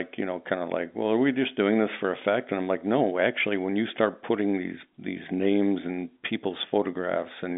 like, you know, kind of like, well, are we just doing this for effect? And I'm like, no, actually, when you start putting these these names and people's photographs, and